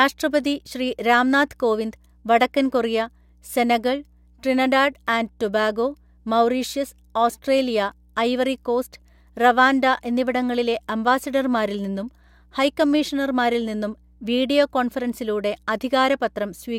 രാഷ്ട്രപതി ശ്രീ രാം നാഥ് കോവിന്ദ് വടക്കന്‍ Korea, Senegal‍, Trinidad and Tobago, Mauritius, Australia, Ivory Coast, Rwanda എന്നിവിടങ്ങളിലെ അംബാസഡര്‍മാരില്‍ നിന്നും ഹൈക്കമ്മീഷണര്‍മാരില്‍ നിന്നും വീഡിയോ കോൺഫറൻസിലൂടെ അധികാരപത്രം